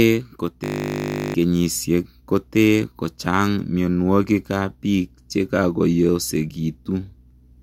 kotesetai kenyisiek kotee kochang mionwogiik ap piik chekakoyosegituu